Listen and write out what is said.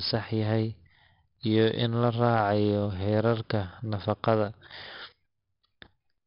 sax yahay, iyo in la raacayo heerarka nafaqada.